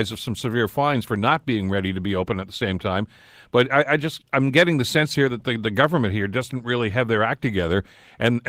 of some severe fines for not being ready to be open at the same time. But I, I just I'm getting the sense here that the, the government here doesn't really have their act together, and